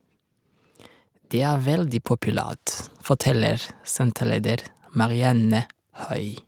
Det er veldig populært, forteller senterleder Marianne Høi.